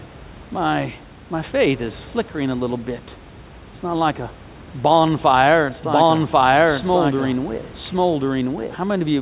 my my faith is flickering a little bit. It's not like a bonfire, it's like a smoldering wick. How many of you